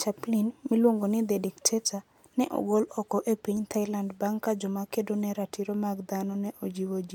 Chaplin, miluongo ni The Dictator, ne ogol oko e piny Thailand bang ' ka joma kedo ne ratiro mag dhano ne ojiwo ji